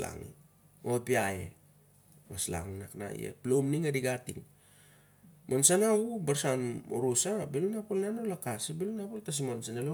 aslangi kanak i lom ming adinga ting. Monsana u ep barasan urusa bel u nap ol akasi o bel tasimon